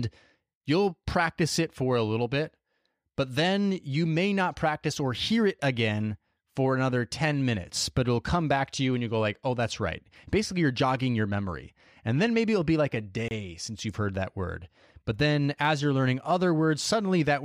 you'll practice it for a little bit, but then you may not practice or hear it again for another 10 minutes, but it'll come back to you and you go like, "Oh, that's right." Basically, you're jogging your memory. And then maybe it'll be like a day since you've heard that word. But then as you're learning other words, suddenly that